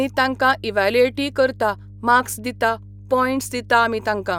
तांकां इवालुएटी करता मार्क्स दिता पॉयंट्स दिता आमी तांकां.